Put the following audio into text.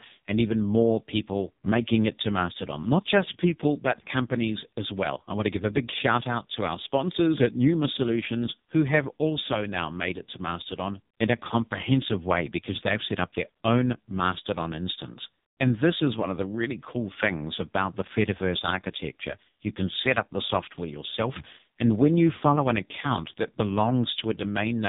and even more people making it to Mastodon. Not just people, but companies as well. I want to give a big shout out to our sponsors at Pneuma Solutions who have also now made it to Mastodon in a comprehensive way because they've set up their own Mastodon instance. And this is one of the really cool things about the Fediverse architecture. You can set up the software yourself, and when you follow an account that belongs to a domain